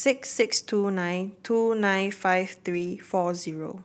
six six two nine two nine five three four zero